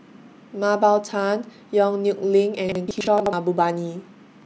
Mah Bow Tan Yong Nyuk Lin and Kishore Mahbubani